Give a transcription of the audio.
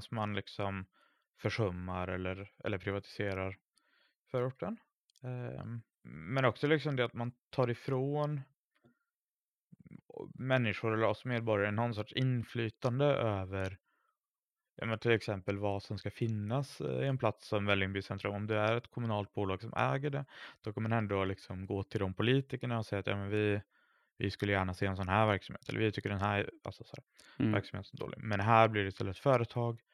man liksom försummar eller, eller privatiserar förorten. Eh, men också liksom det att man tar ifrån människor eller oss medborgare någon sorts inflytande över Ja, men till exempel vad som ska finnas eh, i en plats som Vällingby centrum. Om det är ett kommunalt bolag som äger det, då kommer man ändå liksom gå till de politikerna och säga att ja, men vi, vi skulle gärna se en sån här verksamhet, eller vi tycker den här, alltså så här mm. verksamheten är dålig. Men här blir det istället ett företag